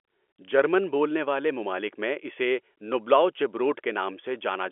German بولنے والے ممالک میں اسے نوبلاؤچبروٹ کے نام سے جانا